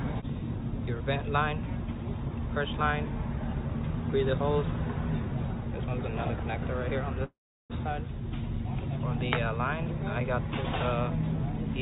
Your vent line, fresh line, breather holes. This one's another connector right here on this side. For the uh, line, I got this uh,